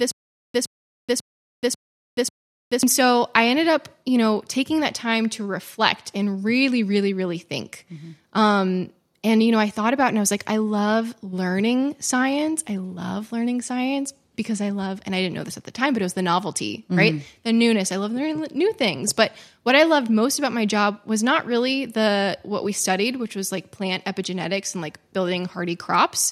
this And so I ended up, you know, taking that time to reflect and really, really, really think. Mm-hmm. Um, and, you know, I thought about it and I was like, I love learning science. I love learning science, because I love, and I didn't know this at the time, but it was the novelty, mm-hmm. right? Mm-hmm. The newness. I love learning new things. But what I loved most about my job was not really the what we studied, which was like plant epigenetics and like building hardy crops.